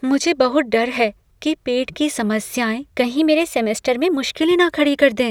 मुझे बहुत डर है कि पेट की समस्याएं कहीं मेरे सेमेस्टर में मुश्किलें ना खड़ी कर दें।